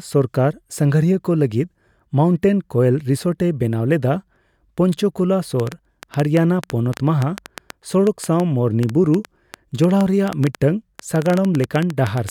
ᱥᱚᱨᱠᱟᱨ ᱥᱟᱸᱜᱷᱟᱨᱤᱭᱟᱹ ᱠᱚ ᱞᱟᱹᱜᱤᱫ ᱢᱟᱣᱩᱱᱴᱮᱱ ᱠᱳᱭᱮᱞ ᱨᱤᱥᱳᱴ ᱮ ᱵᱮᱱᱟᱣ ᱞᱮᱫᱟ, ᱯᱚᱧᱪᱚ ᱠᱩᱞᱟ ᱥᱳᱨ ᱦᱚᱨᱤᱭᱟᱱᱟ ᱯᱚᱱᱚᱛ ᱢᱚᱦᱟ ᱥᱚᱲᱚᱠ ᱥᱟᱣ ᱢᱚᱨᱱᱤ ᱵᱩᱨᱩ ᱡᱚᱲᱟᱣ ᱨᱮᱭᱟᱜ ᱢᱤᱫᱴᱟᱝ ᱥᱟᱜᱟᱲᱚᱢ ᱞᱮᱠᱟᱱ ᱰᱟᱦᱟᱨ